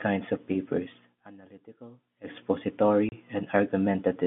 kinds of papers: analytical, expository, and argumentative.